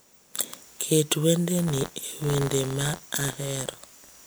Ket wende ni e wende ma ahero